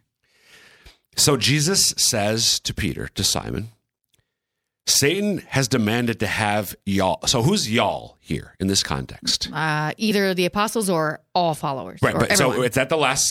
So Jesus says to Peter, to Simon, Satan has demanded to have y'all. So who's y'all here in this context? Uh, either the apostles or all followers. Right. But everyone. so it's at the Last